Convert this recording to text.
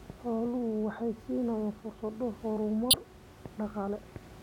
Xooluhu waxay siinayaan fursado horumar dhaqaale.